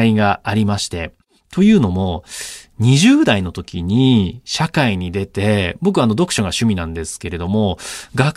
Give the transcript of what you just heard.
えがありまして、というのも、20代の時に社会に出て、僕はあの読書が趣味なんですけれども、学